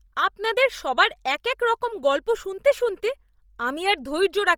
আপনাদের সবার এক এক রকম গল্প শুনতে শুনতে আমি আর ধৈর্য